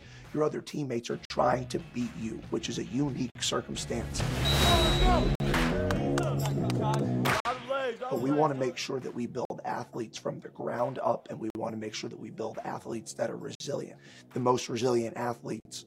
your other teammates are trying to beat you, which is a unique circumstance. Oh, but we want to make sure that we build athletes from the ground up and we want to make sure that we build athletes that are resilient. The most resilient athletes